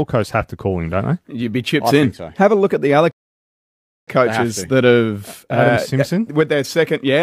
Coast have to call him, don't they? You'd be chips I in. So. Have a look at the other coaches that have uh, Adam Simpson with their second. Yeah,